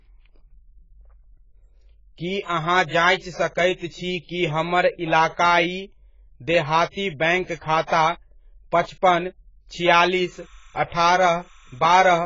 की अहाँ जाँचि सकैत छी कि हमर इलाकाइ देहाती बैङ्क खाता पचपन, छिआलिस, अठारह, बारह,